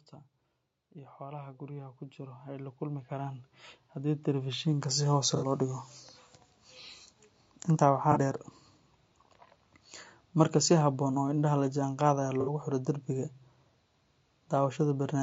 iyo xoolaha guryaha ku jira ay la kulmi karaan haddii telefishenka si hoose loo dhigo. Intaa waxaa dheer, marka si habboon oo indhaha la jaanqaadaya loogu xiro darbiga, daawashada